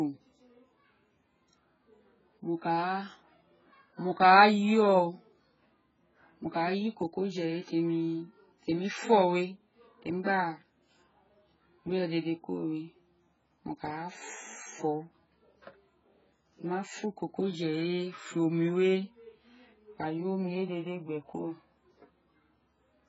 mo ka yo mi ka yo lko ko die we temi temi fo we temi gbe re dede kuro we mo ka fo mo ma fo iko ko diẽ we fo omi we wo kã yo omi we dede gbi gbe kuro